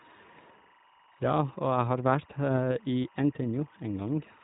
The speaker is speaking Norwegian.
Ja, og jeg har vært i NTNU en gang